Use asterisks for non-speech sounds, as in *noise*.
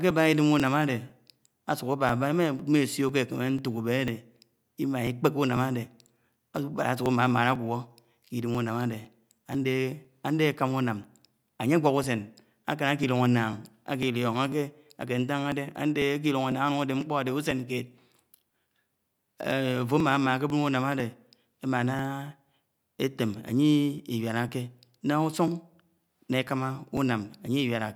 akebaha ki idem uǹam àde, asuk ababa emasio ke ekéme ntuk ube. áde, Imá Ikpéké, unám áde abub́alá asu. amamang aguo ke Idem unam ade:. áide akama unam anye awak usen alkan ák. lũng annàng áki llung ànnáng Ikpéneké. aki ilung annang anun ade nkpo adehe usen ked *hesitation* afo arama akeben unam ade amana etem anye igualake na usun nna ekama unam anye igualake